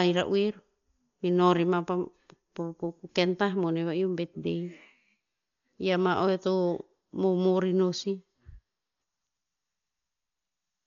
pai ra'oer bi no rema pa po ken tah bone va'ih o birthday. I ama o eo to momor ino sih.